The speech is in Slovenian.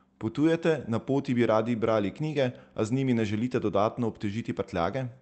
Potujete, na poti bi radi brali knjige, a z njimi ne želite dodatno obtežiti prtljage?